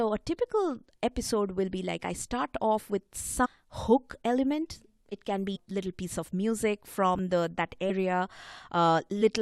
a typical episode will be like I start off with some hook element it can be little piece of music from the that area a little